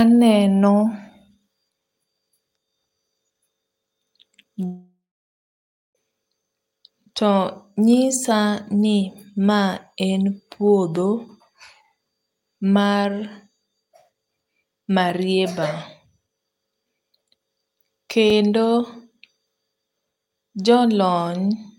aneno to nyisa ni maen puodho mar marieba kendo jolony